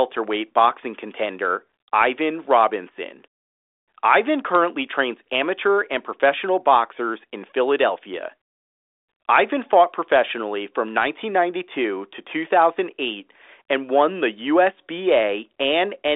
welterweight boxing contender Ivan Robinson. Ivan currently trains amateur and professional boxers in Philadelphia. Ivan fought professionally from 1992 to 2008 and won the USBA and